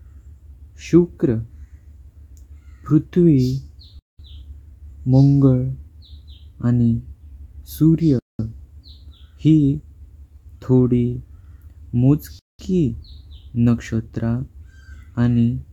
शुक्र, पृथ्वी, मंगळ। आणि सूर्य ही थोडी मोजकी नक्षत्र आणि